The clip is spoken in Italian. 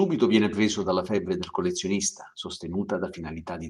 Subito viene preso dalla febbre del collezionista, sostenuta da finalità